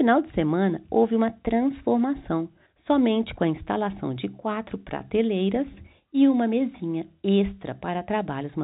final de semana houve uma transformação, somente com a instalação de quatro prateleiras e uma mesinha extra para trabalhos